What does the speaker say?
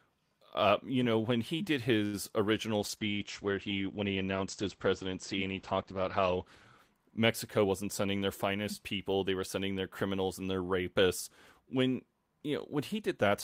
uh, you know, when he did his original speech, where he when he announced his presidency and he talked about how Mexico wasn't sending their finest people, they were sending their criminals and their rapists. When you know when he did that